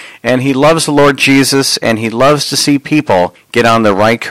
and he loves the Lord Jesus and he loves to see people get on the right